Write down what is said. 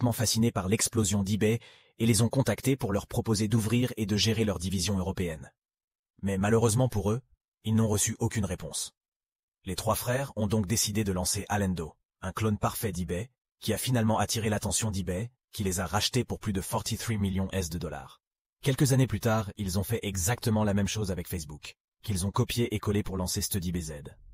fascinés par l'explosion d'eBay et les ont contactés pour leur proposer d'ouvrir et de gérer leur division européenne. Mais malheureusement pour eux, ils n'ont reçu aucune réponse. Les trois frères ont donc décidé de lancer Alendo, un clone parfait d'eBay, qui a finalement attiré l'attention d'eBay, qui les a rachetés pour plus de 43 millions S de dollars. Quelques années plus tard, ils ont fait exactement la même chose avec Facebook, qu'ils ont copié et collé pour lancer StudyBZ.